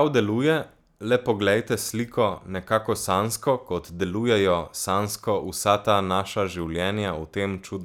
deluje, le poglejte sliko, nekako sanjsko, kot delujejo sanjsko vsa ta naša življenja v tem